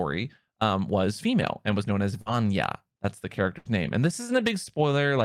story um, was female and was known as Vanya. That's the character's name. And this isn't a big spoiler.